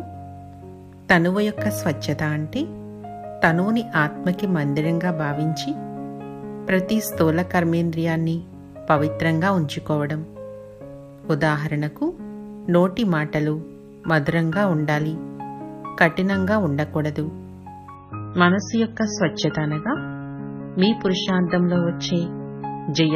తనువు యొక్క స్వచ్ఛత అంటే తనువుని ఆత్మకి మందిరంగా భావించి ప్రతి స్థూల కర్మేంద్రియాన్ని పవిత్రంగా ఉంచుకోవడం ఉదాహరణకు నోటి మాటలు మధురంగా ఉండాలి కఠినంగా ఉండకూడదు మనసు యొక్క స్వచ్ఛత అనగా మీ పురుషార్థంలో వచ్చే